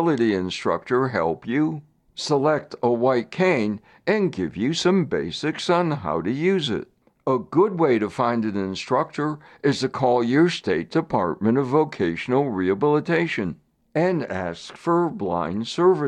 instructor help you, select a white cane and give you some basics on how to use it. A good way to find an instructor is to call your state department of vocational rehabilitation and ask for blind